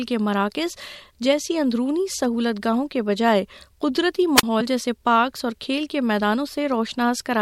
کے مراکز جیسی اندرونی سہولت گاہوں کے بجائے قدرتی ماحول جیسے پارکس اور کھیل کے میدانوں سے روشناس کرایا